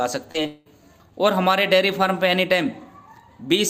सकते हैं और हमारे डेयरी फार्म पे एनी टाइम 20